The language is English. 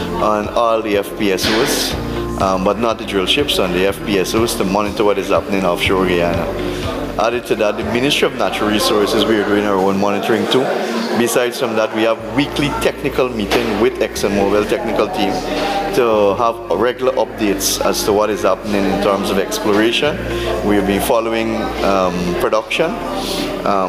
on all the FPSOs, um, but not the drill ships, on the FPSOs to monitor what is happening offshore Guyana. Added to that, the Ministry of Natural Resources, we are doing our own monitoring too. Besides from that, we have weekly technical meeting with ExxonMobil technical team to have regular updates as to what is happening in terms of exploration. we have been following um, production, um,